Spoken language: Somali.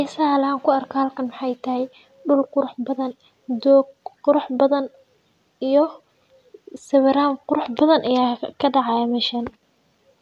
saalaan ku arkaan kan xitaa dhul qurx badan, doog qurux badan iyo sawiraan qurux badan iyaga ka dhacay meshan.